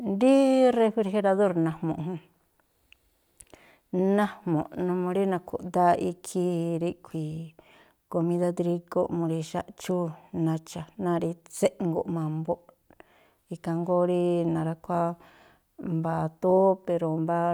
Rí refrijeradór najmu̱ꞌ jún. Najmu̱ꞌ numuu rí na̱khu̱ꞌdááꞌ ikhí ríꞌkhui̱ komídá drígóꞌ mu rí xáꞌchúú nacha̱ náa̱ꞌ rí tséꞌngo̱ꞌ ma̱mbóꞌ, ikhaa jngóó rí na̱ra̱khuáá mbá tópe̱r o̱ mbá